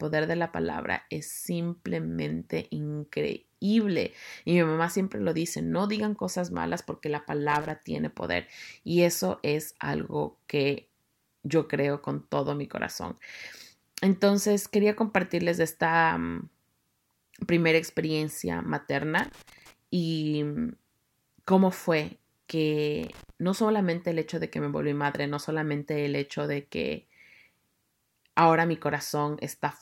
poder de la palabra es simplemente increíble. Y mi mamá siempre lo dice, no digan cosas malas porque la palabra tiene poder. Y eso es algo que yo creo con todo mi corazón. Entonces quería compartirles esta mm, primera experiencia materna y mm, cómo fue que no solamente el hecho de que me volví madre, no solamente el hecho de que ahora mi corazón está